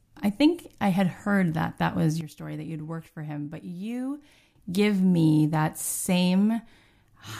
I think I had heard that that was your story, that you'd worked for him, but you give me that same